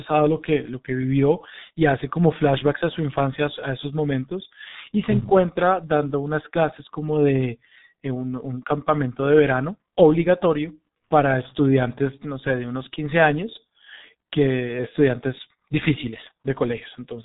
pasado lo que, lo que vivió y hace como flashbacks a su infancia, a esos momentos, y se encuentra dando unas clases como de, eh, un, campamento de verano obligatorio para estudiantes, no sé, de unos 15 años, que estudiantes difíciles de colegios, entonces